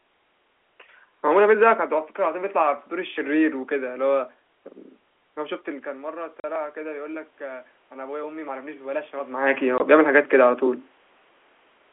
محمود حميد ده كان على فكرة العظيم بيطلع في دور الشرير وكده اللي هو لو شفت اللي كان مرة طلع كده بيقول لك آه، أنا أبويا وأمي ما علمنيش ببلاش أقعد معاكي هو بيعمل حاجات كده على طول